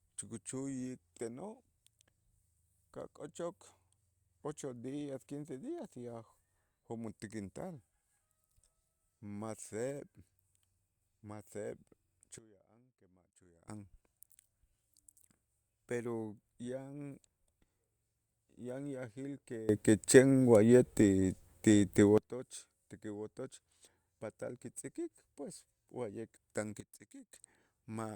kuchuyiktenoo' ka' k'ochok ocho días, quince días ya jo'mo' tikintal, ma' seeb', ma' seeb' chuya'an, que ma' chuya'an, pero yan yan yajil que que chen wa'ye' ti ti ti wotoch tikiwotoch patal kitz'äkik pues, wa'ye' tan kitz'äkik ma'